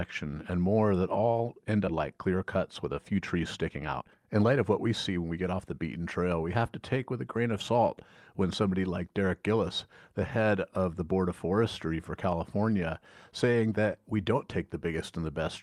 selection, and more that all end up like clear cuts with a few trees sticking out. In light of what we see when we get off the beaten trail, we have to take with a grain of salt when somebody like Derek Gillis, the head of the Board of Forestry for California, saying that we don't take the biggest and the best